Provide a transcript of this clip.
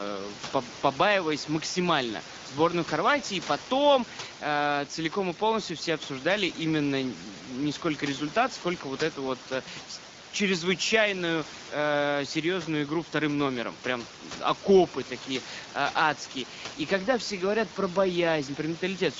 побаиваясь максимально сборную Хорватии. Потом а, целиком и полностью все обсуждали именно не сколько результат, сколько вот это вот чрезвычайную э, серьезную игру вторым номером. Прям окопы такие э, адские. И когда все говорят про боязнь, про менталитет,